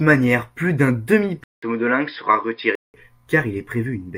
manières plus d’un demi poste monolingue sera retiré car il est prévu une